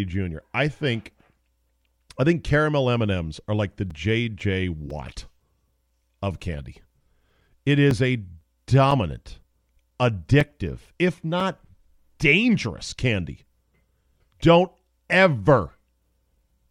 Jr. I think, I think caramel M and M's are like the J.J. Watt of candy. It is a dominant, addictive, if not dangerous candy. Don't ever